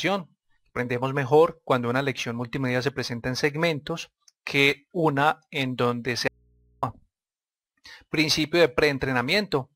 Aprendemos mejor cuando una lección multimedia se presenta en segmentos que una en donde sea Principio de preentrenamiento.